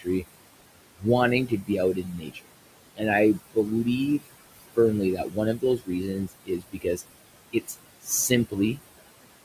wanting to be out in nature. And I believe firmly that one of those reasons is because it's simply